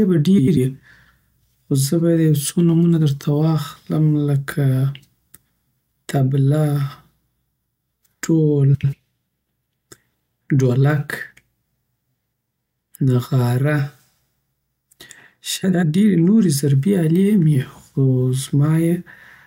به ډیری وی خو زه به یی د یو څو نومونه درته واخم لکه طبله ډول ډولک نغاره شاید ډيری نوری ضربی آلی هم یی خو زمایی